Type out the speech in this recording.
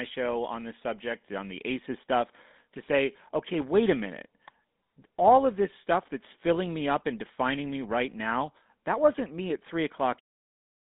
show on this subject, on the ACEs stuff, to say, okay, wait a minute. All of this stuff that's filling me up and defining me right now, that wasn't me at three o'clock yesterday